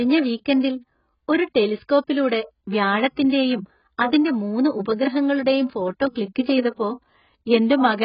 കഴിഞ്ഞ വീക്കെൻഡിൽ ഒരു ടെലിസ്കോപ്പിലൂടെ വ്യാഴത്തിന്റെയും അതിന്‍റെ മൂന്ന് ഉപഗ്രഹങ്ങളുടെയും ഫോട്ടോ ക്ലിക്കു ചെയ്‌തപ്പോ എന്റെ മകന്